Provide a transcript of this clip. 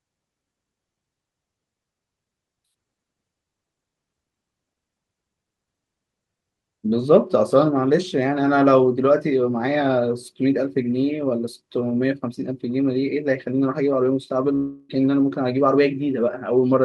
بالظبط اصلا معلش يعني انا لو دلوقتي معايا 600 الف جنيه ولا 650 الف جنيه ما دي ايه اللي هيخليني اروح اجيب عربيه مستقبل حين ان انا ممكن اجيب عربيه جديده بقى اول مره